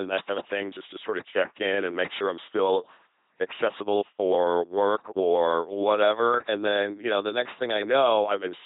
and that kind of thing just to sort of check in and make sure I'm still accessible for work or whatever. And then, you know, the next thing I know, I've been